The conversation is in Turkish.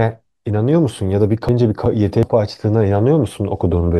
inanıyor musun? Ya da bir ka- yeterince bir kapı açtığına inanıyor musun okuduğun